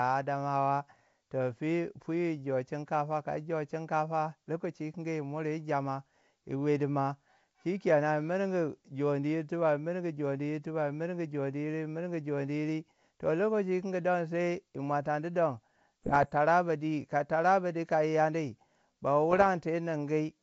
a Adamawa, toh sai pwi yijo shinkafa. Ka yi jo shinkafa. lokachi tikingi yi muri yi jama yi wedima shikenan yi mirgu joni yir- yi mirgu joni yir tiba. yi mirgu joni yitri yi mirgu joni yire. toh lokachi tikingi don sai mwatiandi don, a taraba dwi- ka taraba di ka yi yandi, do wuran ti yi ningi.